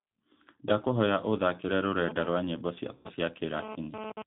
ndakuhoya uthakire rurenda rwa nyĩmbo ciakwa cia Kĩlatini